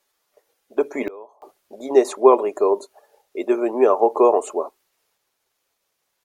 Depuis lors, Guinness World Records est devenu un record en soi.